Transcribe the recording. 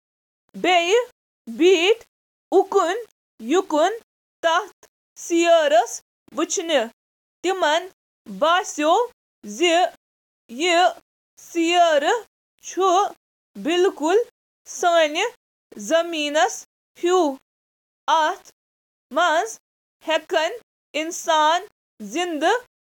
تہٕ یتہٕ تہٕ تتہٕ بیوٹھ تہٕ اکھ سیر وُچھو تہٕ سونچ زِ یہٕ چُھ سانہٕ سرزمینس سۭتۍ ملان تہٕ انسان ہیکہٕ یتہٕ